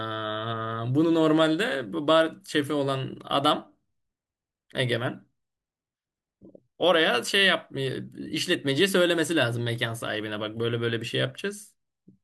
eee, bunu normalde bu bar şefi olan adam egemen oraya şey yap işletmeciye söylemesi lazım mekan sahibine bak böyle böyle bir şey yapacağız.